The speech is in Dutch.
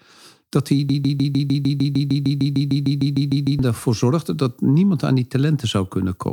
Dat hij En ervoor zorgde dat niemand aan die talenten zou kunnen